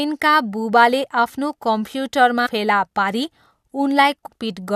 अश्विनका बुबाले आफ्नो कम्प्युटरमा फेला पारी उनलाई कुटपिट